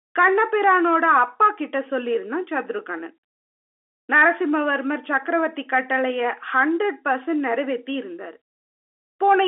கண்ணபிரானோட அப்பா கிட்ட சொல்லியிருந்தான் சத்ருகண்ணன் நரசிம்மவர்மர் சக்கரவர்த்தி கட்டளைய ஹண்ட்ரட் பர்சன்ட் நிறைவேற்றி இருந்தார் போன